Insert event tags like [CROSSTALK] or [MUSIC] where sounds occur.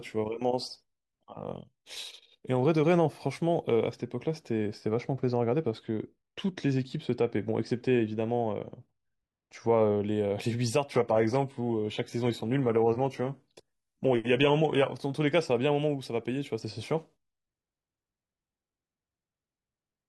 tu vois, vraiment. Et en vrai de vrai, non, franchement, euh, à cette époque-là, c'était c'était vachement plaisant à regarder parce que toutes les équipes se tapaient. Bon, excepté évidemment, euh, tu vois, euh, les, euh, [LAUGHS] les Wizards, tu vois, par exemple, où euh, chaque saison ils sont nuls, malheureusement, tu vois. Bon, il y a bien un moment, il y a- dans tous les cas, ça va bien un moment où ça va payer, tu vois, ça, c'est sûr.